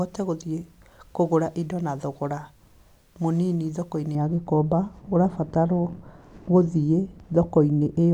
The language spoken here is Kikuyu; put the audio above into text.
ũhote gũthiĩ kũgũra indo na thogora mũnini thoko-inĩ ya Gikomba, ũrabatarwo gũthiĩ thoko-inĩ ĩyo